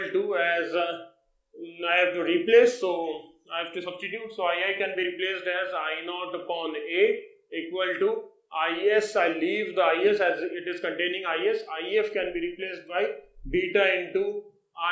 to as uh, I have to replace so I have to substitute so Ii can be replaced as I naught upon A equal to IS I leave the IS as it is containing IS IF can be replaced by beta into I